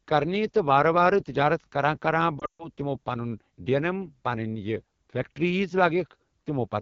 کَرنہِ تہٕ وارٕ وارٕ تجارت کَران کَران بڑووُکھ تِمو پَنٕنۍ ڈین امم پَنٕنۍ یہِ پَننٕۍ فٮ۪کٹِرٛیٖز لگایَکھ تِمو ییٚتہِ